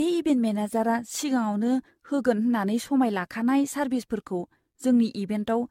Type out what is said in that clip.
event मेनेजारआ सिगाङावनो होगोन होन्नानै समाय लाखानाय सारभिसफोरखौ जोंनि इभेन्टआव